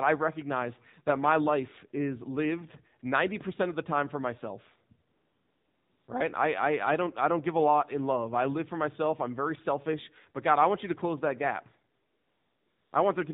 I recognize that my life is lived 90% of the time for myself. Right? I, I, I, don't, I don't give a lot in love. I live for myself. I'm very selfish. But God, I want you to close that gap. I want there to